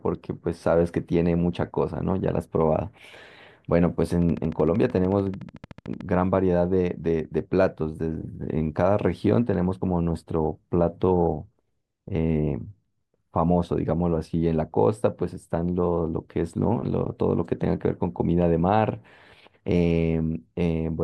porque pues sabes que tiene mucha cosa, ¿no? Ya la has probado. Bueno, pues en, en Colombia tenemos gran variedad de, de- de platos. desde- en cada región tenemos como nuestro plato eh, famoso, digámoslo así. En la costa, pues están lo, lo que es, ¿no? Lo- todo lo que tenga que ver con comida de mar. Eh, eh, bueno,